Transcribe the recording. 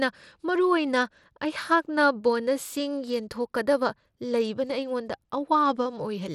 ꯃꯔꯨꯑꯣꯏꯅ ꯑꯩꯍꯥꯛꯅ ꯕꯣꯅꯁꯁꯤꯡ ꯌꯦꯟꯊꯣꯛꯀꯗꯕ ꯂꯩꯕꯅ ꯑꯩꯉꯣꯟꯗ ꯑꯋꯥꯕ ꯑꯃ ꯑꯣꯏꯍꯜꯂꯦ